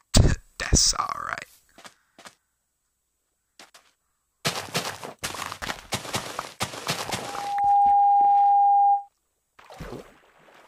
that's alright.